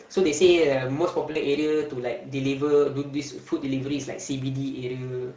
so they say the most popular area to like deliver to do this food delivery is like c_b_d area